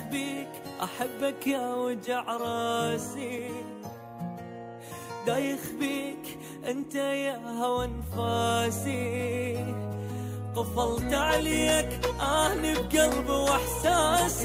بيك أحبك يا وجع راسي دايخ بيك أنت يا هوى أنفاسي قفلت عليك أنا بقلبي وإحساسي